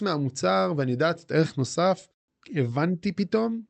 מהמוצר ואני יודעת את ערך נוסף. הבנתי פתאום